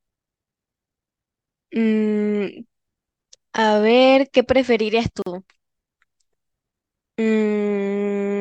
Mm, a ver, ¿qué preferirías tú? Mm,